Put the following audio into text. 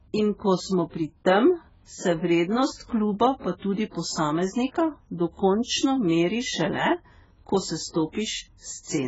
In ko smo pri tem, se vrednost kluba pa tudi posameznika dokončno meri šele ko sestopiš s scene.